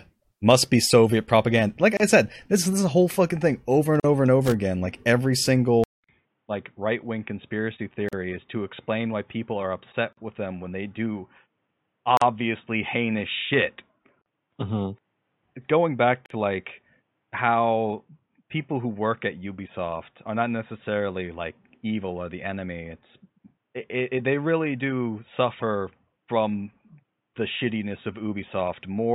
must be Soviet propaganda. Like I said, this is this is a whole fucking thing over and over and over again. Like every single like right wing conspiracy theory is to explain why people are upset with them when they do obviously heinous shit. Mm-hmm. Going back to like how people who work at Ubisoft are not necessarily like evil or the enemy. It's it, it, they really do suffer from the shittiness of Ubisoft more